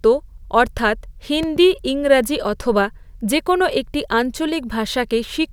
অর্থাৎ হিন্দি, ইংরাজী অথবা যেকোনো একটি আঞ্চলিক ভাষাকে